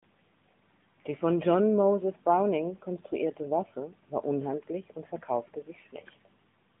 Die von John Moses Browning konstruierte Waffe war unhandlich und verkaufte sich schlecht.